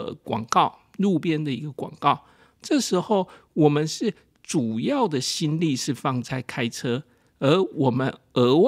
广告，路边的一个广告，这时候我们是。主要的心力是放在开车，而我们额外